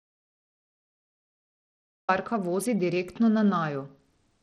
Takrat barka vozi direktno na naju.